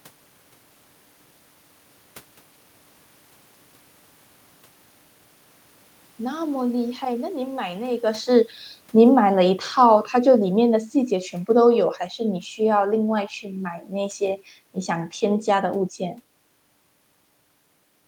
那么厉害，那你买那个是你买了一套，它就里面的细节全部都有，还是你需要另外去买那些你想添加的物件？